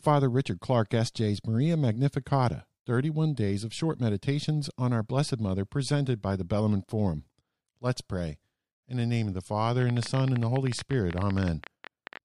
Father Richard Clarke S.J.'s Maria Magnificata, 31 Days of Short Meditations on Our Blessed Mother, presented by the Bellarmine Forum. Let's pray. In the name of the Father, and the Son, and the Holy Spirit, Amen.